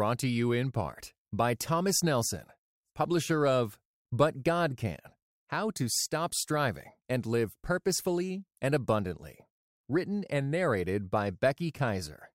brought to you in part by Thomas Nelson, publisher of But God Can How to Stop Striving and Live Purposefully and Abundantly. Written and narrated by Becky Kaiser